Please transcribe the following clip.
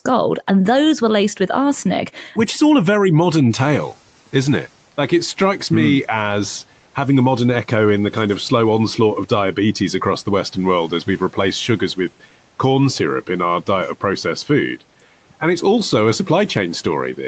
gold, and those were laced with arsenic. Which is all a very modern tale, isn't it? Like it strikes me mm. as having a modern echo in the kind of slow onslaught of diabetes across the Western world as we've replaced sugars with corn syrup in our diet of processed food. And it's also a supply chain story, this,